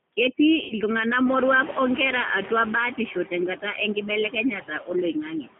ketii iltungana moruak onkera atua batisho tenkata enkibelekenyata oloingange.